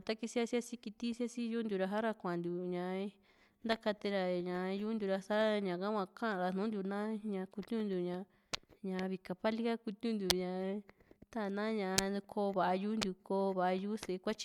ta kisia sia, si kiti siasi yu´u ntiu sa´ra kuantiu ñaa ntakate ra yu´u ntiu ña ka hua ka´a ra nuntiu na ñaa kutiuntiu ña ña vika pali ka kutiuntiu ña ta´na ñaa ko va´a yu´u ntiu ko va´a yu´u sée